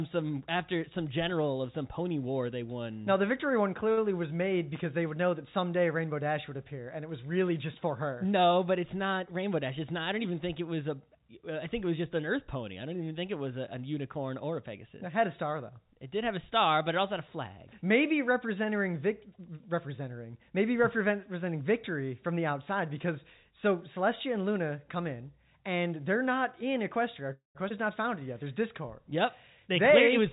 some after some general of some pony war they won. Now the victory one clearly was made because they would know that someday Rainbow Dash would appear, and it was really just for her. No, but it's not Rainbow Dash. It's not. I don't even think it was a I think it was just an Earth pony. I don't even think it was a, a, unicorn or a Pegasus. It had a star though. It did have a star, but it also had a flag. Maybe representing vic- representing maybe representing victory from the outside because so Celestia and Luna come in and they're not in Equestria. Equestria is not founded yet. There's discord. Yep. They, they it was